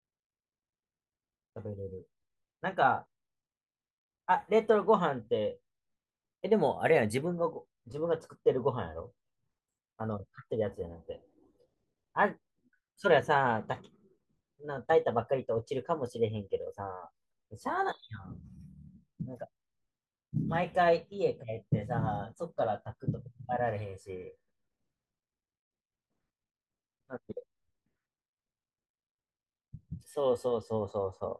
食べれる。なんか、あ、冷凍ご飯って、え、でも、あれやん、自分がご、自分が作ってるご飯やろあの、買ってるやつじゃなくて。あ、そりゃさ、炊き、な、炊いたばっかりと落ちるかもしれへんけどさ、しゃあないやん。なんか、毎回家帰ってさ、そっから炊くとか帰られへんし、そうそうそうそうそ